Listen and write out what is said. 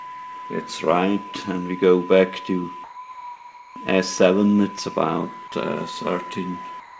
That's right and we go back to S7 it's about uh, 13